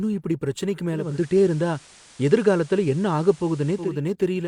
இன்னும் இப்படி பிரச்சினைக்கு மேல பிரச்சனை வந்துட்டே இருந்தா எதிர்காலத்துல எனக்கு என்ன ஆகப்போகுதுன்னே தெரியல.